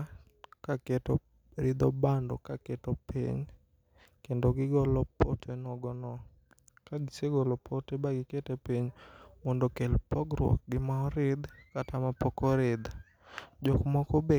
ka keto ridho bando ka keto piny kendo gi golo pote nogo no ka gi segolo pote ba gi keto piny mondo okel pogruok gi ma oridh kata ma pok oridh. jok moko be